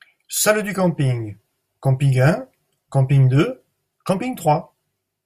Salles du camping : camping un, camping deux, camping trois.